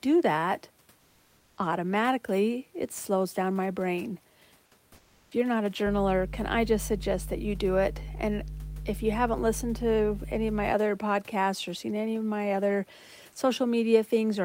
do that, automatically it slows down my brain. If you're not a journaler, can I just suggest that you do it? And if you haven't listened to any of my other podcasts or seen any of my other social media things